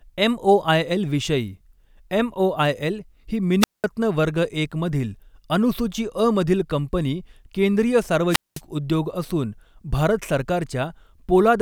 एमओआयएलविषयी, MOIL ही मिनीरत्न वर्ग एक मधील अनुसूची अ मधील कंपनी केंद्रीय सार्वजनिक उद्योग असून भारत सरकारच्या पोलाद